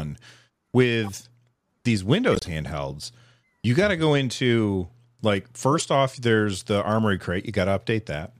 With these Windows handhelds, you got to go into like first off, there's the Armory Crate, you got to update that.